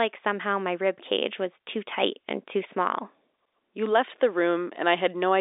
like somehow my rib cage was too tight and too small. You left the room, and I had no